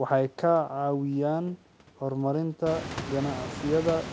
Waxay ka caawiyaan horumarinta ganacsiyada